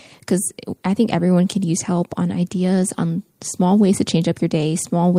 because i think everyone can use help on ideas on small ways to change up your day small